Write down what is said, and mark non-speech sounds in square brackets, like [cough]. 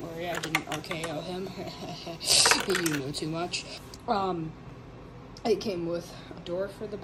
worry, I didn't RKO him. [laughs] you know too much. Um, it came with door for the